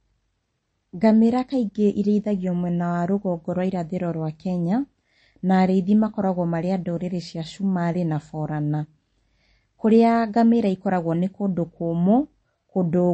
Ngamĩra kaingĩ irĩithagio mwena wa rũgongo rwa irathĩro rwa Kenya na arĩithi makoragwo marĩ a ndũrĩrĩ cia cumarĩ na borana, kũrĩa ngamĩra ikoragwo nĩ kũndũ kũmũ kũndũ